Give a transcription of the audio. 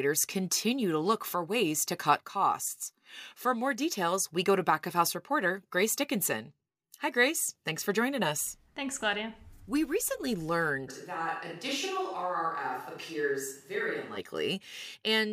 continue to look for ways to cut costs. For more details, we go to back of house reporter Grace Dickinson. Hi, Grace. Thanks for joining us. Thanks, Claudia. We recently learned that additional RRF appears very unlikely, and